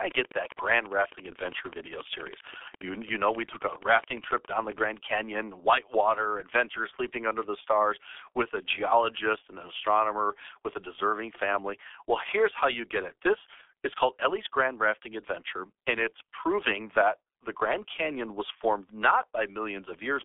I get that grand rafting adventure video series?" You you know we took a rafting trip down the Grand Canyon, whitewater adventure, sleeping under the stars with a geologist and an astronomer with a deserving family. Well, here's how you get it. This it's called Ellie's Grand Rafting Adventure, and it's proving that the Grand Canyon was formed not by millions of years,